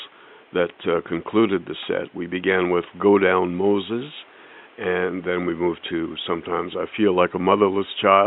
that uh, concluded the set. We began with Go Down Moses and then we moved to Sometimes I Feel Like a Motherless Child.